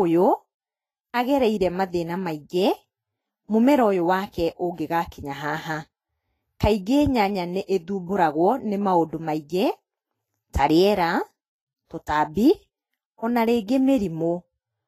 ũyũ agereire mathĩna maingĩ mũmera ũyũ wake ũngĩgakinya haha. Kaingĩ nyanya nĩ ĩthumbũragwo nĩ maũndũ maingĩ, ta rĩera, tũtambi ona rĩngĩ mĩrimũ,